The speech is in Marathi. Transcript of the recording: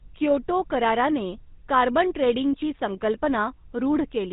क्योटो कराराने कार्बन ट्रेडिंगची संकल्पना रूढ केली.